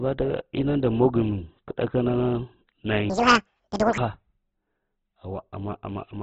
va ta inu nda mogu k’ ɗaka nana nayiŋ zhalina nda duhulha, wa